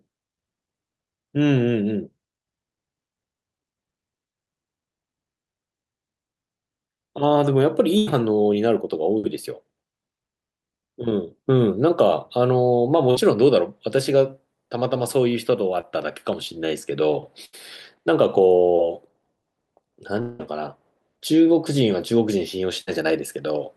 うんうんうん。ああ、でもやっぱりいい反応になることが多いですよ。うん、うん。なんか、あのーまあもちろんどうだろう。私がたまたまそういう人と会っただけかもしれないですけど、なんかこう、なんのかな。中国人は中国人信用しないじゃないですけど、